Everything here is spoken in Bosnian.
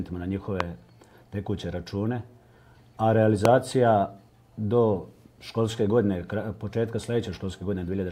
na njihove tekuće račune, a realizacija do školske godine, početka sljedeće školske godine